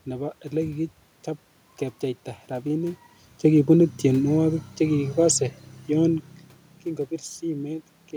nebo ele kikipcheita rabinik chekibunu tienwogik chekikose yon kokibir simet